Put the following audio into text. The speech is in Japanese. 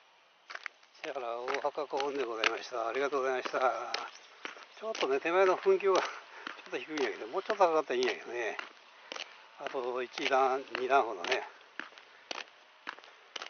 だから大墓古墳でございましたありがとうございましたちょっとね手前の墳気はちょっと低いんやけどもうちょっと上がったらいいんやけどねあと1段2段ほどね